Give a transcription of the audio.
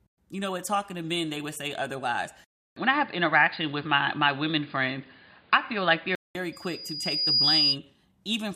you know, what talking to men, they would say otherwise. When I have interaction with my, my women friends, I feel like they're very quick to take the blame even